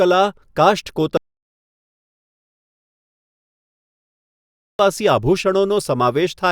કાષ્ઠ કોતરણી, આદિવાસી આભૂષણોનો સમાવેશ થાય